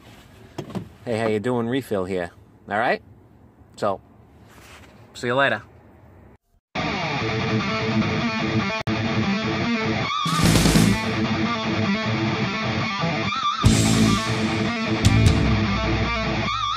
hey, how you doing? Refill here. All right? So, see you later.